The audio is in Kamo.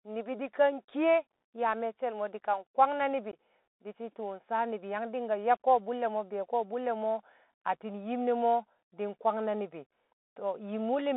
ni̱bi̱ de̱kan kiye yaa me̱cce̱l mo̱ di̱kan kwang na ni̱bi̱ di̱shi tṵṵ sa ni̱bi̱ yang dinga yakko̱ a bṵlle̱ mo̱ biyo̱ko̱ bṵlle̱ mo̱ atti̱n yim ne̱ di̱ nkwang na ni̱bi̱ to yim wṵ